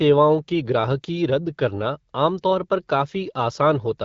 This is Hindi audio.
सेवाओं की ग्राहकी रद्द करना आम तौर पर काफी आसान होता